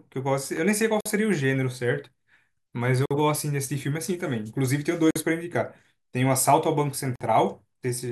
que eu gosto. Eu nem sei qual seria o gênero, certo? Mas eu gosto, assim, de assistir filme assim também. Inclusive, tenho dois para indicar. Tem o Assalto ao Banco Central, não sei se